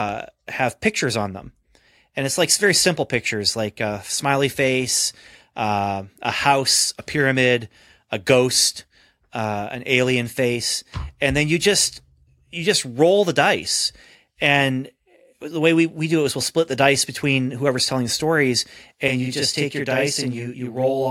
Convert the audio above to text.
uh, have pictures on them, and it's like very simple pictures like a smiley face, uh, a house, a pyramid, a ghost, uh, an alien face, and then you just you just roll the dice and the way we, we do it is we'll split the dice between whoever's telling the stories and you just take your dice and you you roll